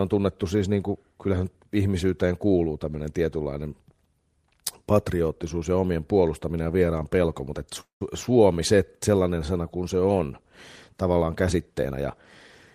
on tunnettu, siis niin kuin, kyllähän ihmisyyteen kuuluu tämmöinen tietynlainen patriottisuus ja omien puolustaminen ja vieraan pelko, mutta et Suomi, se, sellainen sana kuin se on tavallaan käsitteenä ja